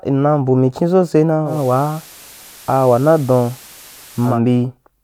mna mbu mikyin sose, na waa wanadon man bi